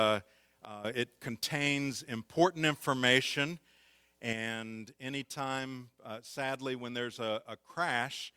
uh, uh it contains important information, and anytime, uh, sadly, when there's a, a crash,